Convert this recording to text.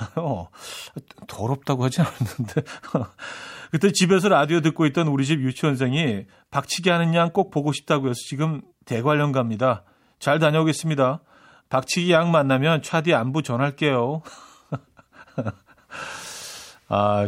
더럽다고 하진 않았는데. 그때 집에서 라디오 듣고 있던 우리 집 유치원생이 박치기 하는 양 꼭 보고 싶다고 해서 지금 대관령 갑니다. 잘 다녀오겠습니다. 박치기 양 만나면 차디 안부 전할게요. 아,